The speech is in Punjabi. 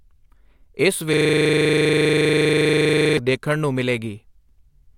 ਇਸ ਵਿੱਚ ਦੇਖਣ ਨੂੰ ਮਿਲੇਗੀ।